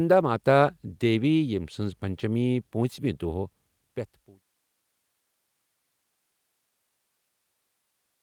سکنداماتا، دیوی یٔم سنٛز پنچمی پونٚژمہِ دۄہہ پٮ۪تھ پوجا چھِ یِوان کرنہٕ چھِ سکند یا کارتیکیہ سنٛز